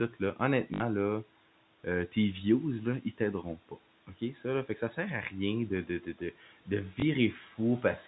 tout, là, honnêtement, là, euh, tes views, là, ils t'aideront pas. OK? Ça, là, fait que ça sert à rien de, de, virer fou parce